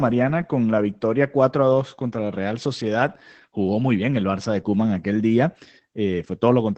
Mariana, con la victoria 4 a 2 contra la Real Sociedad. Jugó muy bien el Barça de Cuman aquel día. Eh, fue todo lo